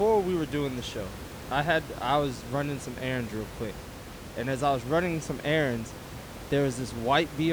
we were doing the show, I had I was running some errands real quick, and as I was running some errands, there was this white